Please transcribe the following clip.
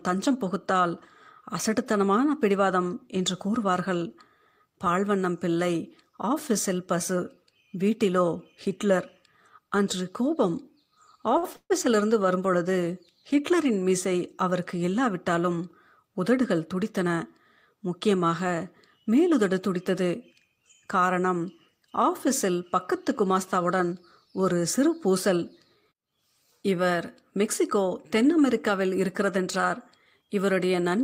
தஞ்சம் புகுத்தால் அசட்டுத்தனமான பிடிவாதம் என்று கூறுவார்கள் பால்வண்ணம் பிள்ளை ஆஃபீஸில் பசு வீட்டிலோ ஹிட்லர் அன்று கோபம் ஆஃபீஸிலிருந்து வரும்பொழுது ஹிட்லரின் மீசை அவருக்கு இல்லாவிட்டாலும் உதடுகள் துடித்தன முக்கியமாக மேலுதடு துடித்தது காரணம் ஆஃபீஸில் பக்கத்து குமாஸ்தாவுடன் ஒரு சிறு பூசல் இவர் மெக்சிகோ தென் அமெரிக்காவில் இருக்கிறதென்றார் இவருடைய